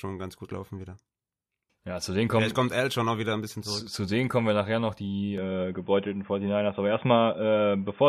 schon ganz gut laufen wieder. Ja, zu denen kommt. kommt Al schon noch wieder ein bisschen zurück. Zu, zu denen kommen wir nachher noch, die äh, gebeutelten 49ers. Aber erstmal, äh, bevor